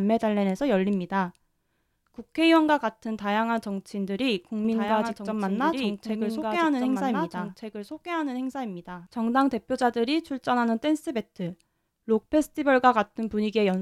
알메달렌에서 열립니다. 국회의원과 같은 다양한 정치인들이 국민과 직접 만나 정책을 소개하는 행사입니다. 정당 대표자들이 출전하는 댄스 배틀, 록 페스티벌과 같은 분위기의